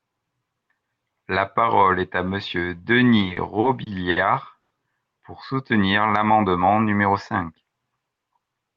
La parole est à Monsieur Denys Robiliard, pour soutenir l’amendement numéro cinq.